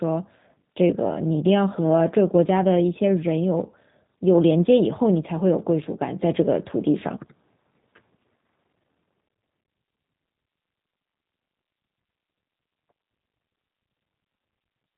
说这个你一定要和这个国家的一些人有有连接以后，你才会有归属感在这个土地上。